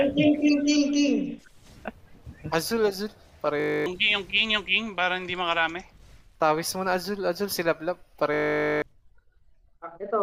King, king, king, king. Azul, azul. Pareso. Yung king, yung king, yung king. Para hindi makarami. Tawis muna, azul, azul, azul. Silablab. Pareso. Ah, ito,